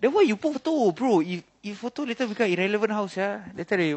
then why you put photo bro if if photo later become irrelevant how sia later they